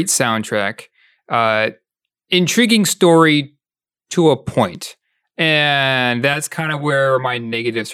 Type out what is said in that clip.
soundtrack. Uh, intriguing story to a point and that's kind of where my negatives